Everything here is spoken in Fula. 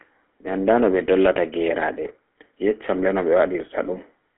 Mi anɗa no ɓe ɗollata geraaɗe yeccam le no ɓe waɗirta ɗum